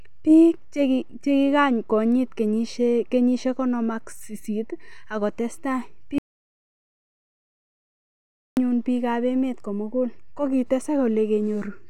biik che kikakonyit kenyishek konom ak sisit akotestai biik anyun biikab emet komugul konkitesak ole